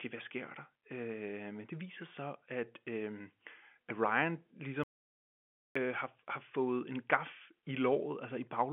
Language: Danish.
okay, hvad sker der? Øh, men det viser sig, at, øh, at Ryan ligesom øh, har, har fået en gaf i låret, altså i